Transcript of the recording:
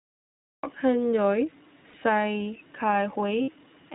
Kok Heng Leun Sia Kah Hui